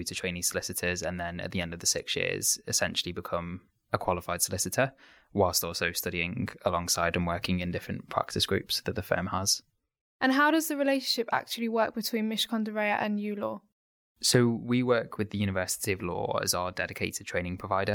to trainee solicitors. And then at the end of the six years, essentially become a qualified solicitor whilst also studying alongside and working in different practice groups that the firm has. And how does the relationship actually work between Mishcon de Reya and ULaw? So, we work with the University of Law as our dedicated training provider